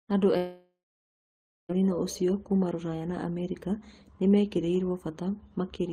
Andũ bũrũri-inĩũcio kuma Ruraya na Amerika nĩmekĩrĩirwo bata makĩria,